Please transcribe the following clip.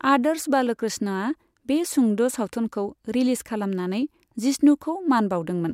आदर्श बालकृष्णआ बे सुंद सावथुनखौ रिलिज खालामनानै जिष्णुखौ मान बाउदोंमोन।